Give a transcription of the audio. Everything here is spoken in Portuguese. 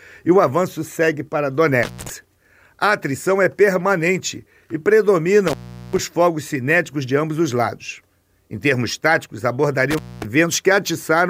e o avanço segue para Donetsk. A atrição é permanente e predominam os fogos cinéticos de ambos os lados. Em termos táticos, abordaríamos eventos que atiçaram